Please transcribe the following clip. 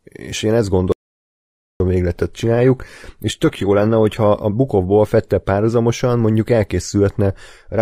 és én ezt gondolom, végletet csináljuk, és tök jó lenne, hogyha a bukovból fette párhuzamosan mondjuk elkészülhetne